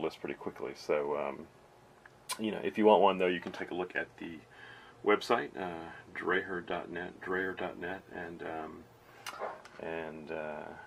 list pretty quickly. So um, you know, if you want one though, you can take a look at the website, uh, dreher.net, dreher.net, and um, and uh,